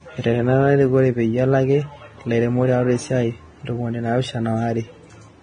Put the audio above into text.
Eteretena erikore peyie elaaki ilairemok tiatu isaai ntomoni naapishana o aare.